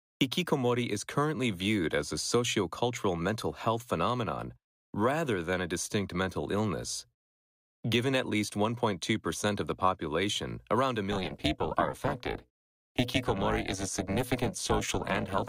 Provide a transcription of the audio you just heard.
Hikikomori is currently viewed as a sociocultural mental health phenomenon rather than a distinct mental illness. Given at least 1.2% of the population, around a million people, are affected, hikikomori is a significant social and health